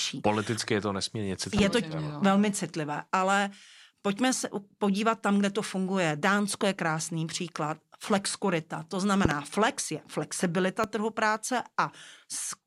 Politicky je to nesmírně citlivé. Je to no. velmi citlivé, ale pojďme se podívat tam, kde to funguje. Dánsko je krásný příklad. Flexkurita, to znamená flex je flexibilita trhu práce a